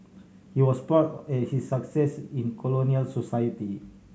he was proud of his success in colonial society